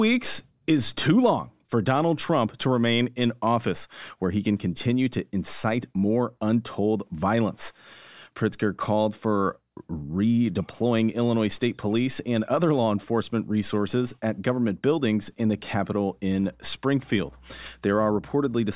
weeks is too long for Donald Trump to remain in office, where he can continue to incite more untold violence. Pritzker called for redeploying Illinois State Police and other law enforcement resources at government buildings in the capital in Springfield. There are reportedly